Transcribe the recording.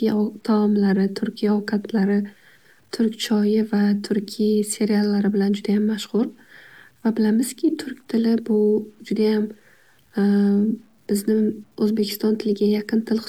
madaniyati, turkiy ovqatlari, turk shoyi va turkiy seriallari bilan judayam mashhur. Va bilamizki turk tili bu judayam bizning o'zbekiston tiliga yaqin til